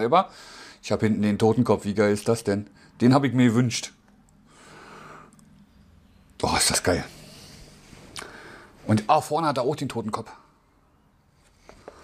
selber. Ich habe hinten den Totenkopf. Wie geil ist das denn? Den habe ich mir gewünscht. Oh, ist das geil. Und ah, vorne hat er auch den Totenkopf.